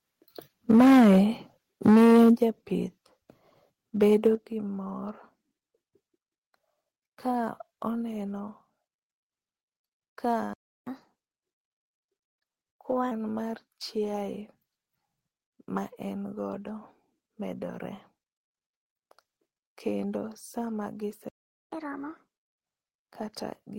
Mae miyo japith bedo gi mor ka oneno ka kuan mar chiae ma en godo medore, kendo sama giseromo kata